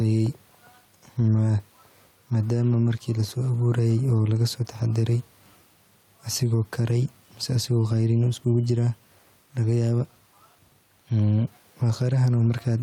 madaama marki laawurayee o laga sotaxadaree, isago karee mase isago ceyriin ah iskugu jiraa, ee qirahanaa markaa